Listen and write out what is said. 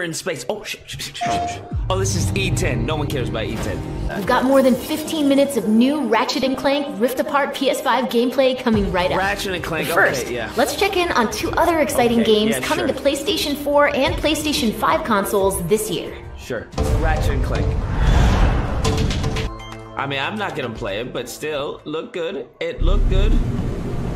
in space. Oh, sh- sh- sh- oh, this is E10. No one cares about E10. We've got more than 15 minutes of new Ratchet and Clank Rift Apart PS5 gameplay coming right up. Ratchet and Clank. But first, okay, yeah. let's check in on two other exciting okay, games yeah, coming sure. to PlayStation 4 and PlayStation 5 consoles this year. Sure. Ratchet and Clank. I mean, I'm not gonna play it, but still, look good. It looked good.